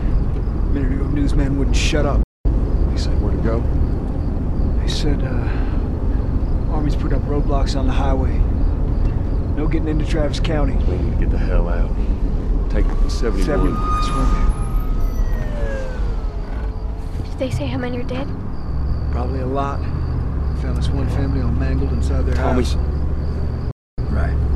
A minute ago, newsman wouldn't shut up. He said where to go. They said, uh, Army's put up roadblocks on the highway. No getting into Travis County. We need to get the hell out. Take 71. 71, that's where Did they say how many are dead? Probably a lot. Found this one family all mangled inside their house.